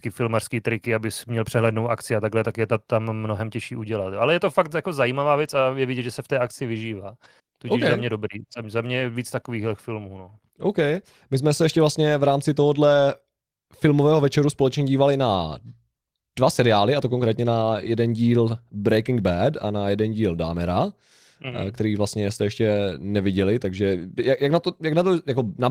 filmařský triky, abys měl přehlednou akci a takhle, tak je to tam mnohem těžší udělat. Ale je to fakt jako zajímavá věc a je vidět, že se v té akci vyžívá. Tudíž okay. za mě dobrý. Za mě, za mě víc takových filmů. No. OK. My jsme se ještě vlastně v rámci tohohle filmového večeru společně dívali na dva seriály, a to konkrétně na jeden díl Breaking Bad a na jeden díl Dámera, mm-hmm. který vlastně jste ještě neviděli, takže jak, jak, na to, jak na to, jako na